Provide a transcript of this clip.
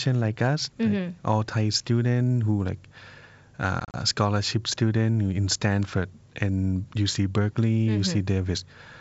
like us, mm-hmm. like all Thai student who like uh, scholarship student in Stanford and UC Berkeley, mm-hmm. UC Davis,